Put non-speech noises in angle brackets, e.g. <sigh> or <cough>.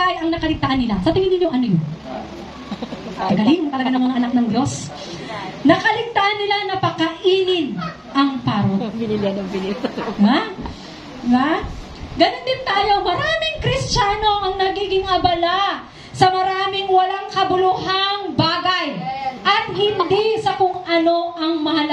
bagay ang nakaligtaan nila. Sa tingin ninyo, ano yun? Kagaling <laughs> talaga ng mga anak ng Diyos. Nakaligtaan nila na pakainin ang parot. Binili ng binili. Ma? Ma? Ganon din tayo, maraming Kristiyano ang nagiging abala sa maraming walang kabuluhang bagay at hindi sa kung ano ang